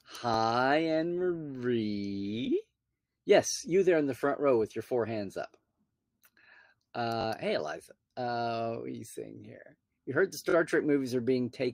hi, Anne Marie. Yes, you there in the front row with your four hands up. Uh, hey, Eliza. Uh, what are you saying here? You heard the Star Trek movies are being taken